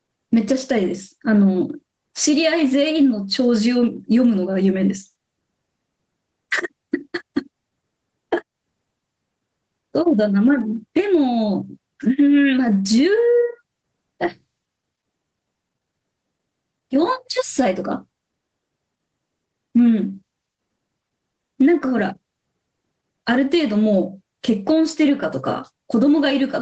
めっちゃしたいです。あの、知り合い全員の弔辞を読むのが夢です。そうだな、まあ、でも、うーん、まあ、10、40歳とか。うん。なんかほら、ある程度もう結婚してるかとか、子供がいるか